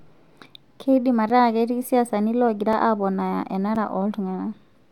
Keidim ataa ketii siasani loogira apoona enara ooltung'ana